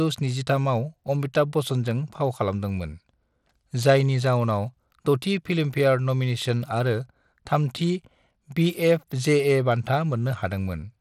(1973) आव अमिताभ बच्चनजों फाव खालामफादोंमोन, जायनि जाउनाव द'थि फिल्मफेयर नमिनेशन आरो थामथि बीएफजेए बान्था मोननो हादोंमोन।